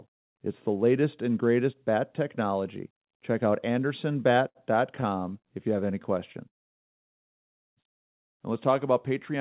It's the latest and greatest bat technology. Check out andersonbat.com if you have any questions. And let's talk about